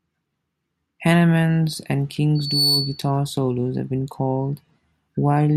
Hanneman's and King's dual guitar solos have been called "wildly